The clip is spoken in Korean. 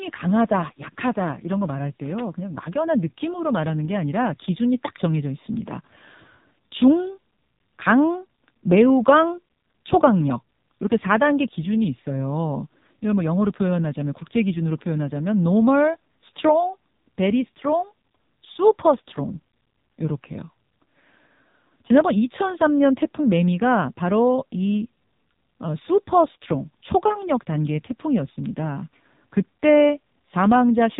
강하다, 약하다 이런 거 말할 때요. 그냥 막연한 느낌으로 말하는 게 아니라 기준이 딱 정해져 있습니다. 중, 강, 매우 강, 초강력. 이렇게 4단계 기준이 있어요. 이걸 뭐 영어로 표현하자면 국제 기준으로 표현하자면 normal, strong, very strong, super strong. 요렇게요. 지난번 2003년 태풍 매미가 바로 이 어, 슈퍼 스트롱 초강력 단계의 태풍이었습니다. 그때 사망자,